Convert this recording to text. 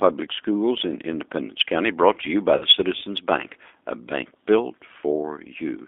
Public Schools in Independence County, brought to you by Citizens Bank, a bank built for you.